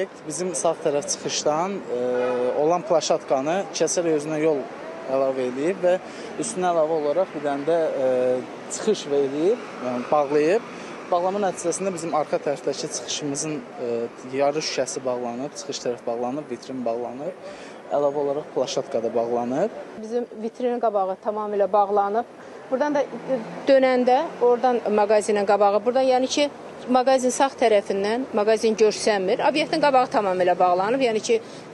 bizim sağ tərəf çıxışdan e, olan plaşatkanı kəsərək özünə yol əlavə edib və üstünə əlavə olaraq bir dənə də e, çıxış verib, yəni bağlayıb Bağlama nəticəsində bizim arxa tərəfdəki çıxışımızın e, yarı şüşəsi bağlanıb, çıxış tərəf bağlanıb, vitrin bağlanıb. Əlavə olaraq plaşatka da bağlanıb. Bizim vitrinin qabağı tamamilə bağlanıb. Buradan da e, dönəndə oradan mağazinin qabağı, buradan yəni ki mağazin sağ tərəfindən mağazin görsənmir. Obyektin qabağı tamamilə bağlanıb, yəni ki